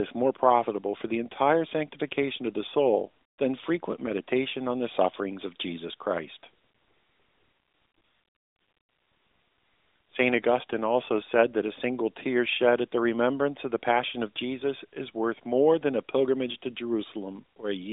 more profitable for the entire sanctification of the soul than frequent meditation on the sufferings of Jesus Christ. St. Augustine also said that a single tear shed at the remembrance of the Passion of Jesus is worth more than a pilgrimage to Jerusalem or a year